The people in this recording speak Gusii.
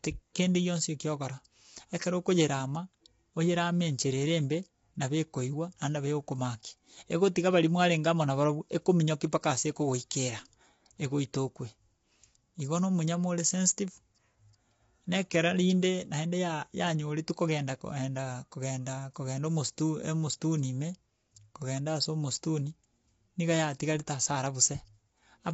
kende gionsi eki ogokora, ekero okoyerama, oyerame enchere ere embe, nabo ekoigwa ande nabo egokomaki, egotiga bari mwarenge amo nabarabwo, ekominyoki mpaka ase ekogoikera egoite okwe. Igo na omonyama ore sensitive, na ekera rinde naende ya yanyoretu kogenda koenda kogenda kogenda omositu omstuni ime kogenda ase omostuni, niga yatigarete ase arabu se,